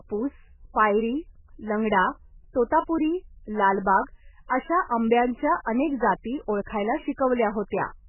हापूस, पायरी, लंगडा, तोतापुरी, लालबाग, अशा आंब्यांच्या अनेक जाती ओळखायला शिकवल्या होत्या.